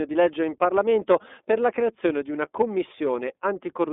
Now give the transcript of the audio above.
di legge in Parlamento per la creazione di una commissione anticorruzione